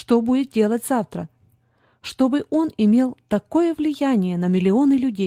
что будет делать завтра, чтобы он имел такое влияние на миллионы людей